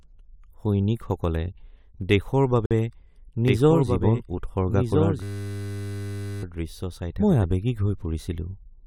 সময়ত সৈনিকসকলে দেশৰ বাবে নিজৰ জীৱন উৎসৰ্গা কৰাৰ মই আৱেগিক হৈ পৰিছিলোঁ।